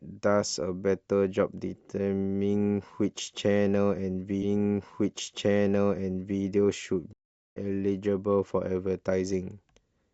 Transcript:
does a better job determining which channels and videos should eligible for advertising